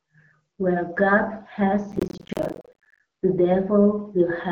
Where God has his church, the devil will have